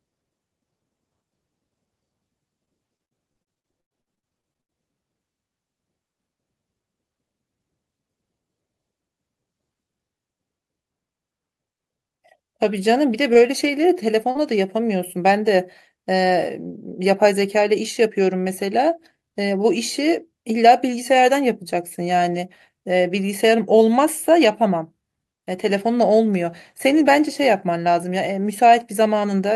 tabii canım bir de böyle şeyleri telefonla da yapamıyorsun. Ben de e, yapay zeka ile iş yapıyorum mesela. E, bu işi illa bilgisayardan yapacaksın yani. E, bilgisayarım olmazsa yapamam. E, telefonla olmuyor. Senin bence şey yapman lazım ya e, müsait bir zamanında